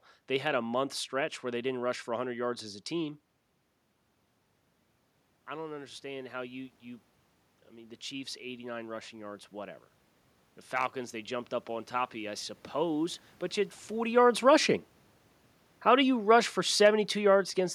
They had a month stretch where they didn't rush for 100 yards as a team. I don't understand how you you I mean the Chiefs 89 rushing yards whatever. The Falcons they jumped up on top of you I suppose, but you had 40 yards rushing. How do you rush for 72 yards against